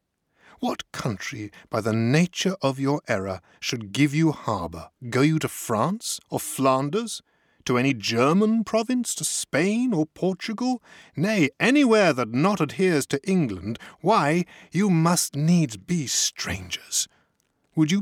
What country, by the nature of your error, should give you harbour? Go you to France or Flanders? To any German province, to Spain or Portugal? Nay, anywhere that not adheres to England, why, you must needs be strangers. Would you